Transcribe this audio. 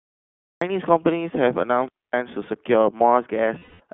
Chinese companies have announced plans to secure more's gas